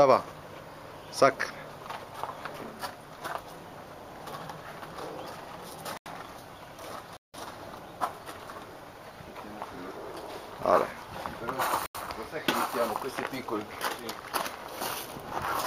سافا سكر Allora. Lo sai che mettiamo questi piccoli? Sì.